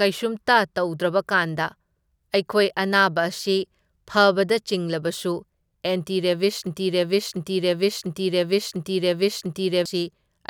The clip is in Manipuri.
ꯀꯩꯁꯨꯝꯇ ꯇꯧꯗ꯭ꯔꯕꯀꯥꯟꯗ ꯑꯩꯈꯣꯏ ꯑꯅꯥꯕ ꯑꯁꯤ ꯐꯕꯗ ꯆꯤꯡꯂꯕꯁꯨ ꯑꯦꯟꯇꯤ ꯔꯦꯕꯤꯁꯅ ꯍꯥꯏꯕꯁꯤ